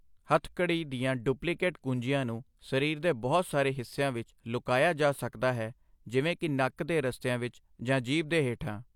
ਹੱਥਕੜੀ ਦੀਆਂ ਡੁਪਲੀਕੇਟ ਕੁੰਜੀਆਂ ਨੂੰ ਸਰੀਰ ਦੇ ਬਹੁਤ ਸਾਰੇ ਹਿੱਸਿਆਂ ਵਿੱਚ ਲੁਕਾਇਆ ਜਾ ਸਕਦਾ ਹੈ, ਜਿਵੇਂ ਕਿ ਨੱਕ ਦੇ ਰਸਤਿਆਂ ਵਿੱਚ ਜਾਂ ਜੀਭ ਦੇ ਹੇਠਾਂ।